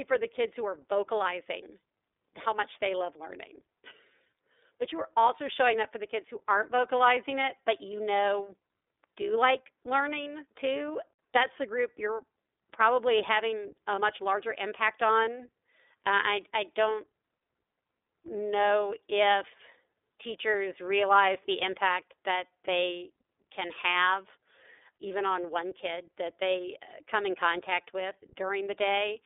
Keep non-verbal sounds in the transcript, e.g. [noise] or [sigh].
for the kids who are vocalizing how much they love learning. [laughs] but you are also showing up for the kids who aren't vocalizing it, but you know do like learning too. That's the group you're probably having a much larger impact on. Uh, I I don't know if teachers realize the impact that they can have even on one kid that they uh, come in contact with during the day.